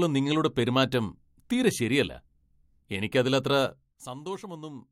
നിങ്ങളുടെ പെരുമാറ്റം തീരെ ശരിയല്ല, എനിക്കതിലത്ര സന്തോഷമൊന്നും